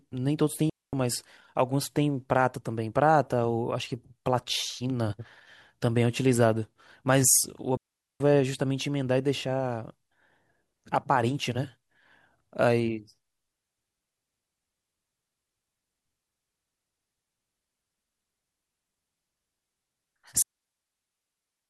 nem todos têm mas alguns têm prata também. Prata, ou acho que platina também é utilizado. Mas o é justamente emendar e deixar aparente, né? Aí,